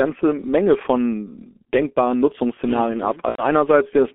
ganze Menge von denkbaren Nutzungsszenarien mhm. ab. Also einerseits das,